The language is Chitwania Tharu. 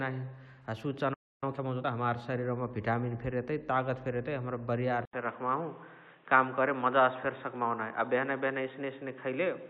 नाही । उ चनवा खेबहु जौत हमार सरिरवमा तगत फेरी एतइ भिटामिन फेरी एतइ हमरा बारीयार फेरी हखबाहु । काम करे मजासे फेरी सकबाहु नाही । अ बेहना बेहना एसने एसने खैले